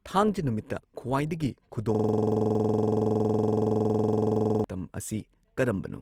ꯊꯥꯡꯖ ꯅꯨꯃꯤꯠꯇ ꯈ꯭ꯋꯥꯏꯗꯒꯤ ꯈꯨꯗꯣꯡꯆꯥꯕ ꯃꯇꯝ ꯑꯁꯤ ꯀꯔꯝꯕꯅꯣ?